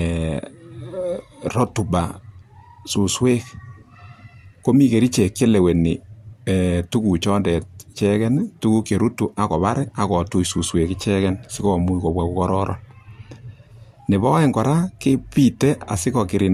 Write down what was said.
rotuba suswek komi kerichek che leweni tuguchondon ichegen, tuguk che rutu ak kobar ak kotuch suswek icheget sikomuch kowa kokororon. Nebo oeng kora kebite asikokirinda